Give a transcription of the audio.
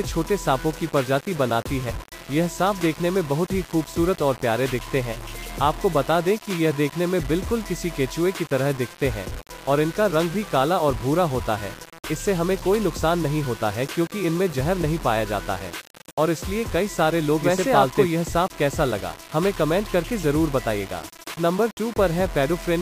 छोटे सांपों की प्रजाति बनाती है यह सांप देखने में बहुत ही खूबसूरत और प्यारे दिखते हैं आपको बता दें कि यह देखने में बिल्कुल किसी केचुए की तरह दिखते हैं और इनका रंग भी काला और भूरा होता है इससे हमें कोई नुकसान नहीं होता है क्योंकि इनमें जहर नहीं पाया जाता है और इसलिए कई सारे लोग वैसे पालते आपको यह सांप कैसा लगा हमें कमेंट करके जरूर बताइएगा नंबर टू पर है पेडोफ्रेने